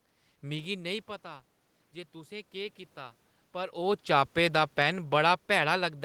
मिगी नेईं पता जे तुसें केह् कीता, पर ओह् चाप्पे दा पैन्न बड़ा भैड़ा लगदा